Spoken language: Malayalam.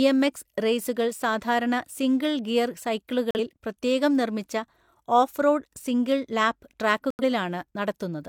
ബിഎംഎക്സ് റേസുകൾ സാധാരണ സിംഗിൾ ഗിയർ സൈക്കിളുകളിൽ പ്രത്യേകം നിർമ്മിച്ച ഓഫ് റോഡ് സിംഗിൾ ലാപ്പ് ട്രാക്കുകാളിലാണ് നടത്തുന്നത്.